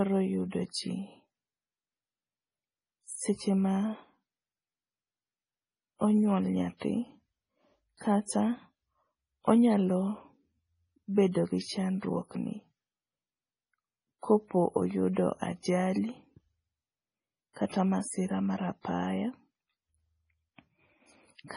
yudoji seche ma onyuol nyathi kata onyalo bedo gi chandruokni kopo oyudo ajali kata masira mar apaya,